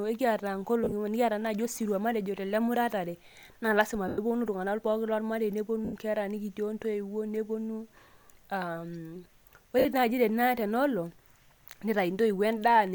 ekiata naaji enkolong nikipuo osirua laijo olemuratare, naa lasima epuonu iltung'anak pooki lormarei, nepuonu inkera, nikitii ontoiwuo. ore naaji tena olong' nitayu intoiwuo edaa,